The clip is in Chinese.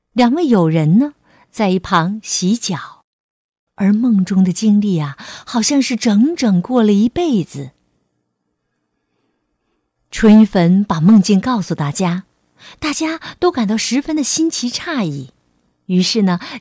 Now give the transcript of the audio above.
两位友人呢，在一旁洗脚。而梦中的经历啊，好像是整整过了一辈子。春雨粉把梦境告诉大家，大家都感到十分的新奇诧异，于是呢，